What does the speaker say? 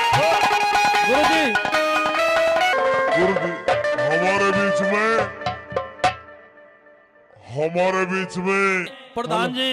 हमारे बीच में प्रधान जी